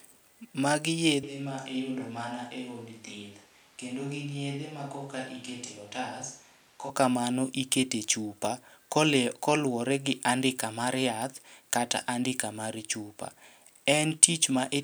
Magi yedhe ma iyudo mana e od thieth, kendo gin yedhe ma koka ikete otas. Kokamano ikete chupa koluwore gi andika mar yath kata andika mar chupa. En tich ma